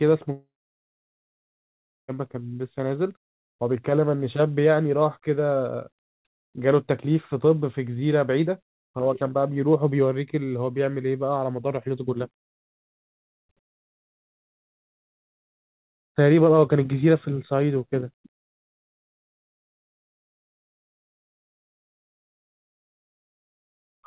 كده اسمه ايام ما كان لسه نازل هو بيتكلم ان شاب يعني راح كده جاله التكليف في طب في جزيره بعيده هو كان بقى بيروح وبيوريك اللي هو بيعمل ايه بقى على مدار رحلته كلها تقريبا اه كان الجزيره في الصعيد وكده